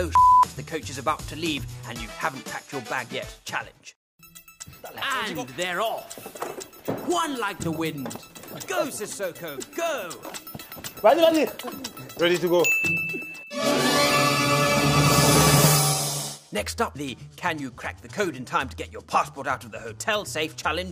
oh the coach is about to leave and you haven't packed your bag yet challenge. And they're off. One like the wind. Go, Sissoko, go. Ready, ready. Ready to go. Next up, the can you crack the code in time to get your passport out of the hotel safe challenge.